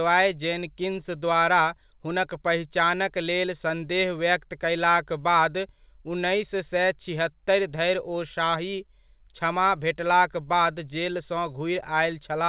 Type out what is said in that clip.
Roy Jenkins द्वारा हुनक पहिचानक लेल संदेह व्यक्त कयलाक बाद उन्नैस सए छिहत्तरि धरि ओ शाही क्षमा भेटलाक बाद जेलसँ घुरि आयल छलाह।